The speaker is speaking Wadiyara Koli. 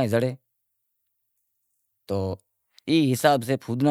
کائیں زڑے تو ای حساب سے پھدناں